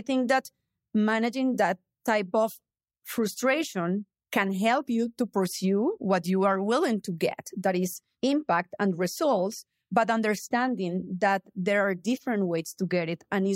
think that managing that type of frustration can help you to pursue what you are willing to get that is impact and results but understanding that there are different ways to get it and it's